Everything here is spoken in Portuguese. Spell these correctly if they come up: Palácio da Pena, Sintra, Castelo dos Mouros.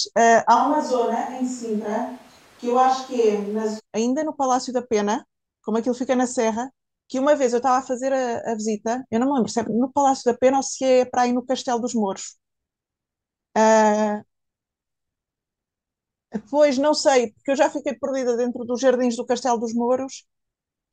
ah, há uma zona em Sintra que eu acho que é nas, ainda no Palácio da Pena, como aquilo fica na Serra, que uma vez eu estava a fazer a, a visita, eu não me lembro se é no Palácio da Pena ou se é para aí no Castelo dos Mouros. Ah, pois não sei, porque eu já fiquei perdida dentro dos jardins do Castelo dos Mouros